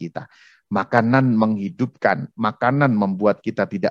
kita. Makanan menghidupkan, makanan membuat kita tidak